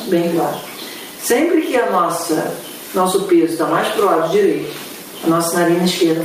bem claro Sempre que a nossa, nosso peso está mais para o lado direito, a nossa narina esquerda